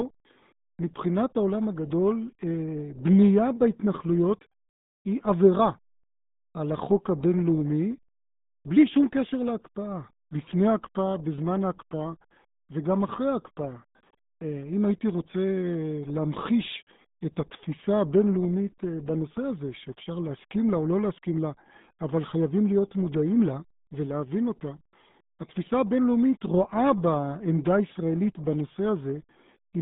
מבחינת העולם הגדול, אה, בנייה בהתנחלויות היא עבירה על החוק הבינלאומי, בלי שום קשר להקפאה. לפני ההקפאה, בזמן ההקפאה וגם אחרי ההקפאה. אה, אם הייתי רוצה להמחיש את התפיסה הבינלאומית אה, בנושא הזה, שאפשר להסכים לה או לא להסכים לה, אבל חייבים להיות מודעים לה ולהבין אותה, התפיסה הבינלאומית רואה בעמדה הישראלית בנושא הזה היא